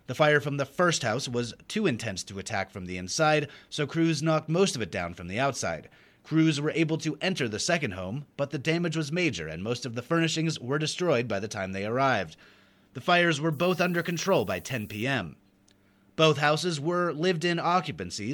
The fire from the first house was too intense to attack from the inside, so crews knocked most of it down from the outside. Crews were able to enter the second home, but the damage was major and most of the furnishings were destroyed by the time they arrived. The fires were both under control by 10 p.m. Both houses were lived in occupancies,